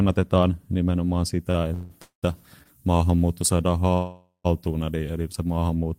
kannatetaan nimenomaan sitä, että maahanmuutto saadaan haltuun, eli, eli se maahanmuutto,